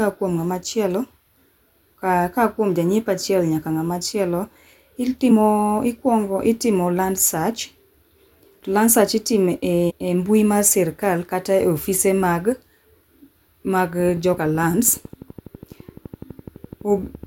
koa kuom ngama chielo ka aya kuom janyiepo achiel nyaka ngama chielo, itimo ikuongo itimo land search, land search itimo e mbui mar sirkal kata e ofise mag joka lands,